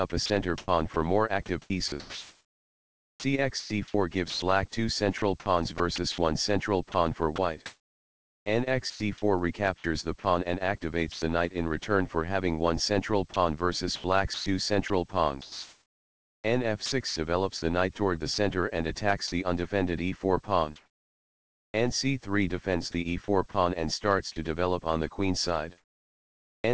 up a center pawn for more active pieces. Cx d4 gives black two central pawns versus one central pawn for white. Nx d4 recaptures the pawn and activates the knight in return for having one central pawn versus black's two central pawns. Nf6 develops the knight toward the center and attacks the undefended e4 pawn. Nc3 defends the e4 pawn and starts to develop on the queen side and